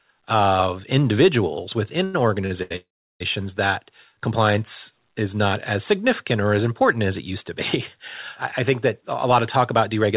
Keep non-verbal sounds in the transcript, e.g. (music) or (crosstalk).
of individuals within organizations that compliance is not as significant or as important as it used to be. (laughs) I think that a lot of talk about